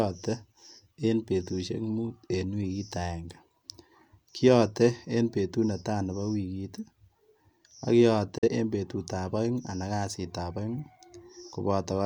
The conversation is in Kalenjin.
keyoten en betushek mut en wiki agenge kiyoten en betu netai nebo wikit tii, ak keyote en betu ab oeng anan kasit ab oeng koboto